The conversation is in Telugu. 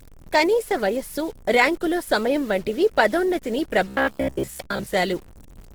కనీస వయస్సు, ర్యాంకులో సమయం వంటివి పదోన్నతిని ప్రభావితం చేసే అంశాలు.